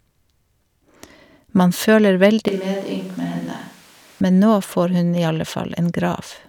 Man føler veldig medynk med henne, men nå får hun i alle fall en grav.